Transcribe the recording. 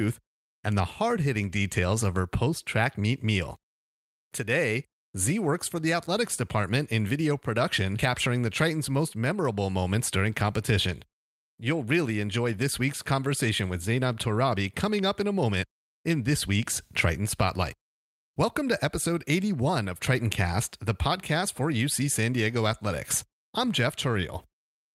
and the hard hitting details of her post track meet meal. Today, Z works for the athletics department in video production, capturing the Triton's most memorable moments during competition. You'll really enjoy this week's conversation with Zeinab Torabi coming up in a moment in this week's Triton Spotlight. Welcome to episode 81 of Triton Cast, the podcast for UC San Diego Athletics. I'm Jeff Turiel.